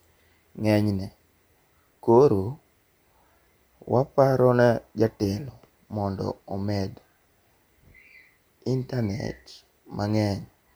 ng'enyne .Koro waparo ne jatelo mondo omed intanet mang'eny,